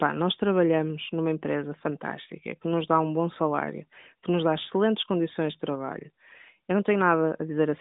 Pá, nós trabalhamos numa empresa fantástica que nos dá um bom salário, que nos dá excelentes condições de trabalho. Eu não tenho nada a dizer